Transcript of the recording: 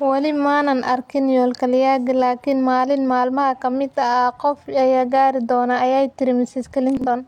"Weli ma aanaan gaarin yoolkayagii. Laakin maalin maalmaha ka mid ah qof ayaa gaari doona", ayay tiri Mrs. Clinton.